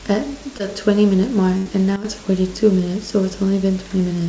at the twenty minute mark and now it's forty two minutes so it's only been twenty